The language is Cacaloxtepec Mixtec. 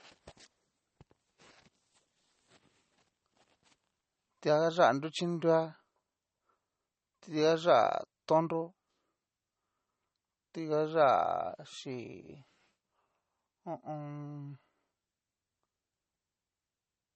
ti ayá nruchi nrua, ti ayá tonnro, ti ayá xii ho o on.